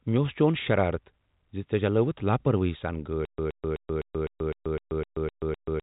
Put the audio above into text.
مےٚ اوس چون شرارت ز ژےٚ چلاوٕتھ لاپرواہی سان گٲڑۍ